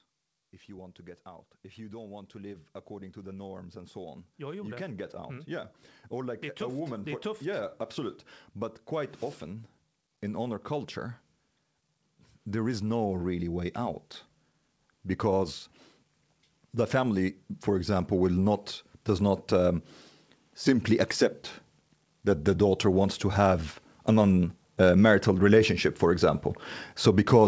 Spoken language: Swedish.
if you want to get out if you don't want to live according to the norms and so on you can get out mm. yeah or like a woman for, yeah absolute but quite often in honor culture there is no really way out because the family for example will not does not um, simply accept that the daughter wants to have a non-marital uh, relationship for example so because